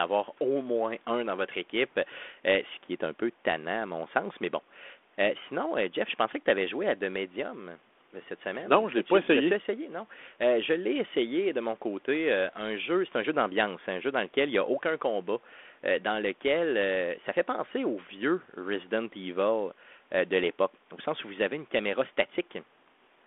avoir au moins un dans votre équipe, euh, ce qui est un peu tannant à mon sens, mais bon. Euh, sinon, euh, Jeff, je pensais que tu avais joué à The Medium cette semaine. Non, je ne l'ai pas essayé. Tu essayé, non? je l'ai essayé de mon côté. un jeu, c'est un jeu d'ambiance, un jeu dans lequel il n'y a aucun combat, dans lequel ça fait penser au vieux Resident Evil de l'époque, au sens où vous avez une caméra statique.